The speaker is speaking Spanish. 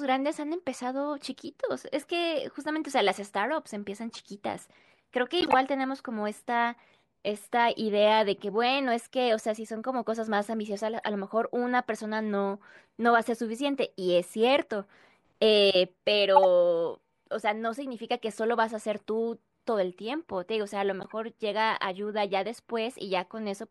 grandes han empezado chiquitos. Es que justamente, o sea, las startups empiezan chiquitas. Creo que igual tenemos como esta, esta idea de que, bueno, es que, o sea, si son como cosas más ambiciosas, a lo a lo mejor una persona no, no va a ser suficiente. Y es cierto. Eh, pero, o sea, no significa que solo vas a ser tú todo el tiempo, te digo, o sea, a lo mejor llega ayuda ya después y ya con eso